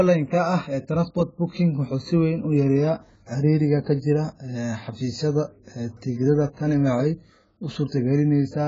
online-ka ah ee transport booking waxay si weyn u yareeyaan ciriiriga ka jira xafiisyada tigidhada. Tani waxay u suurtagelinaysaa